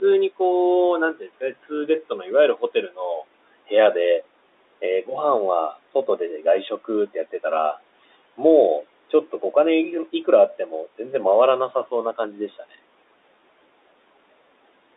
通にこう、なんていうんですかね、ツーベッドのいわゆるホテルの部屋で、えーご飯は外で外食ってやってたら、もうちょっとお金いくいくらあっても全然回らなさそうな感じでしたね。